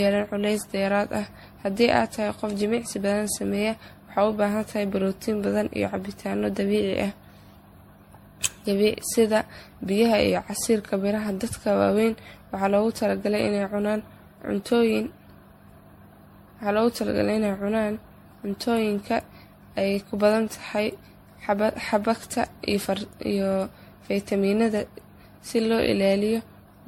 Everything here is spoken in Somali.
yeelan culays dheeraad ah haddii aad tahay qof jimicsi badan sameeya waxaad u baahan tahay borotiin badan iyo cabbitaanno dabiici ah sida biyaha iyo casiirka miraha dadka waaweyna waxaa lagula taliyaa inay cunaan cuntooyinka ay ku badan tahay xabagta iyo faytamiinnada si loo ilaaliyo